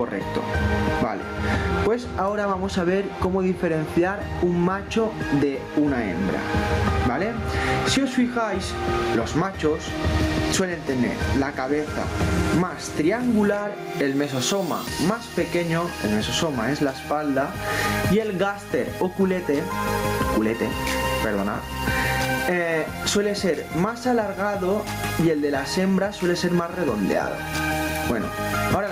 correcto. Vale. Pues ahora vamos a ver cómo diferenciar un macho de una hembra. ¿Vale? Si os fijáis, los machos suelen tener la cabeza más triangular, el mesosoma más pequeño, el mesosoma es la espalda, y el gáster o culete, culete, perdonad, eh, suele ser más alargado y el de las hembras suele ser más redondeado. Bueno, ahora